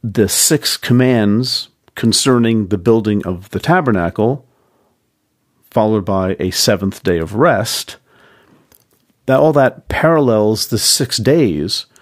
the six commands concerning the building of the tabernacle, followed by a seventh day of rest, that all that parallels the six days